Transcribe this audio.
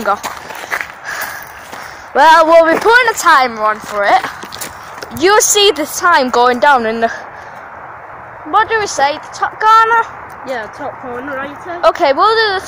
Well, we'll be putting a timer on for it. You'll see the time going down in the... What do we say? The top corner? Yeah, top corner, right? Okay, we'll do the